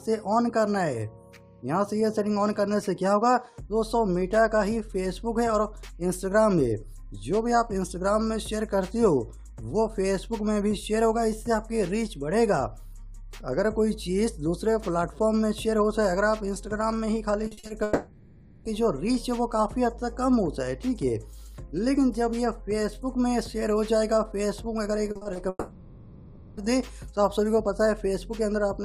से ऑन करना है यहाँ से ये सेटिंग ऑन करने से क्या होगा सौ मीटर का ही फेसबुक है और इंस्टाग्राम है जो भी आप इंस्टाग्राम में शेयर करते हो वो फेसबुक में भी शेयर होगा इससे आपकी रीच बढ़ेगा अगर कोई चीज़ दूसरे प्लेटफॉर्म में शेयर हो जाए अगर आप इंस्टाग्राम में ही खाली शेयर आपकी जो रीच है वो काफ़ी हद तक कम हो जाए ठीक है लेकिन जब यह फेसबुक में शेयर हो जाएगा फेसबुक में अगर एक बार रिकमेंड दे तो आप सभी को पता है फेसबुक के अंदर आपने